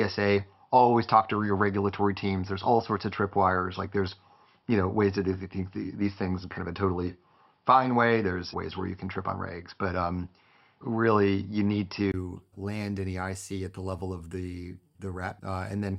PSA always talk to your regulatory teams. There's all sorts of tripwires. Like there's, you know, ways to do these things in kind of a totally fine way. There's ways where you can trip on regs, but um, really you need to land any IC at the level of the the rep. Uh, and then